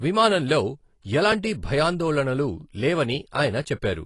విమానంలో ఎలాంటి భయాందోళనలు లేవని ఆయన చెప్పారు.